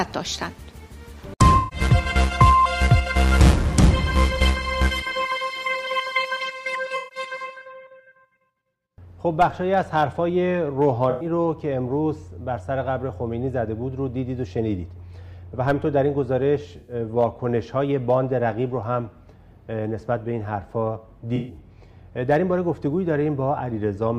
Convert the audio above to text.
داشتند خب بخشی از حرفای روحانی رو که امروز بر سر قبر خمینی زده بود رو دیدید و شنیدید و همینطور در این گزارش واکنش های باند رقیب رو هم نسبت به این حرفا دیدیم در این باره گفتگویی داریم با علیرضا